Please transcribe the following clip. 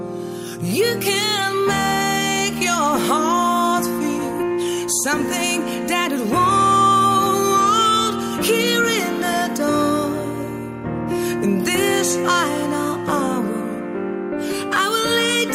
You can make your heart feel something that it won't here in the dark. In this final hour, I will lay